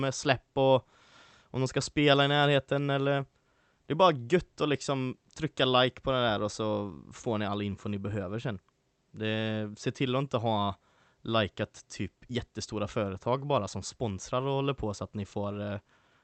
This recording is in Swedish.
eh, släpp och om de ska spela i närheten eller det är bara gött att liksom trycka like på det där och så får ni all info ni behöver sen. Det, se till att inte ha likat typ jättestora företag bara som sponsrar och håller på så att ni får eh,